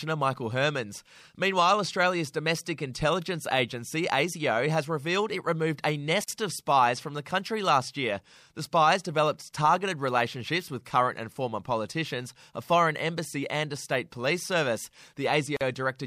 Michael Hermans. Meanwhile, Australia's domestic intelligence agency, ASIO, has revealed it removed a nest of spies from the country last year. The spies developed targeted relationships with current and former politicians, a foreign embassy, and a state police service. The ASIO Director